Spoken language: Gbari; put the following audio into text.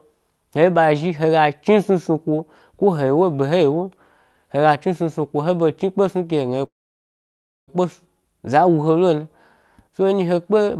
he zhi ɓa zhi hega chni snu snu ku’o, ko he yi woyi ɓe he yi wom, ha chni snu snu kku’o, he ɓe chni kpe snum ke hegna he kpe snu, za wu he lo na? So nɗye he kpe